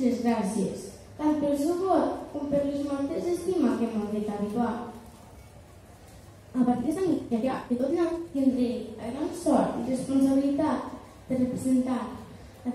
les gràcies, tant pel suport com per les moltes estima que m'han fet arribar. A partir d'aquesta nit i al llarg de tot l'any tindré la gran sort i responsabilitat de representar a